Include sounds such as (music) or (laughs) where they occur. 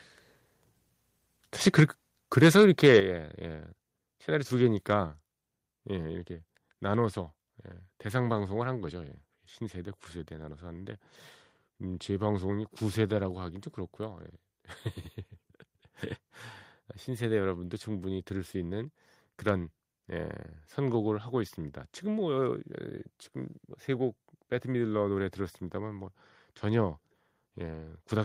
사실 그, 그 래서 이렇게 예, 예. 채널이 두 개니까 예, 이렇게 나눠서 예. 대상 방송을 한 거죠. 예. 신세대, 구세대 나눠서 하는데 음, 제 방송이 구세대라고 하긴 좀 그렇고요. 예. (laughs) 신세대 여러분도 충분히 들을 수 있는 그런 예, 선곡을 하고 있습니다. 지금 뭐 어, 어, 지금 뭐 세곡 배트 미들러 노래 들었습니다만 뭐 전혀 예,